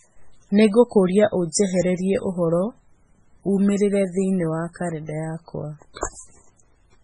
Nĩ ngũkũũria ũnjehererie ũhoro ũmĩrĩire thĩinĩ wa kalendarĩ yakwa